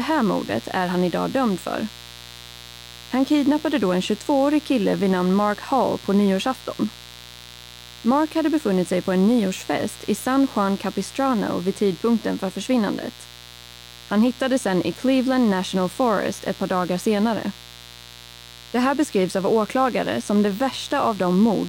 här mordet är han idag dömd för. Han kidnappade då en 22-årig kille vid namn Mark Hall på nyårsafton. Mark hade befunnit sig på en nyårsfest i San Juan Capistrano vid tidpunkten för försvinnandet. Han hittades sen i Cleveland National Forest ett par dagar senare. Det här beskrivs av åklagare som det värsta av de mord